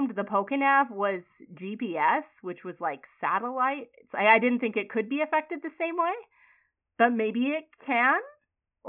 the Pokenav was GPS, which was like satellite. I, I didn't think it could be affected the same way, but maybe it can